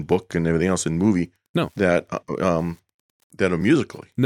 book and everything else and movie. No. That uh, um that are musically.